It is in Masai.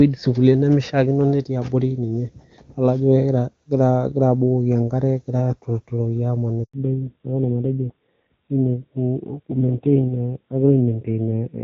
weeds kulie nemeishaakino netii abori ninye. Idol ajo ekira aabukoki enkare ekira aaturuturoki aaman esidai, neeku aidim atejo hii ni ku maintain ekira ai maintain